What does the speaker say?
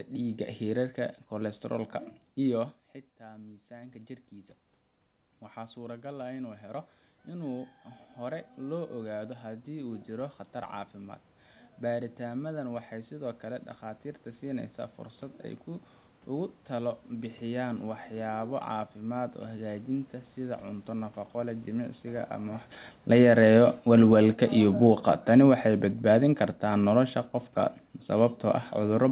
dhiigga, heerka kolestaroolka, iyo xitaa miisaanka jirkiisa, waxaa suurtagal ah in si hore loo ogaado haddii uu jiro khatar caafimaad. Baaritaannadan waxay sidoo kale dhakhaatiirta siiyaan fursad ay ugu talo bixiyaan waxyaabo caafimaadka hagaajinaya sida cunto nafaqo leh, jimicsi, ama in la yareeyo walwalka iyo buuqa. Tani waxay badbaadin kartaa nolosha qofka, sababtoo ah cudurro badan